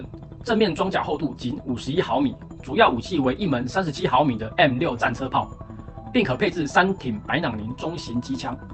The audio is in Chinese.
正面装甲厚度仅五十一毫米，主要武器为一门三十七毫米的 M 六战车炮，并可配置三挺白朗宁中型机枪。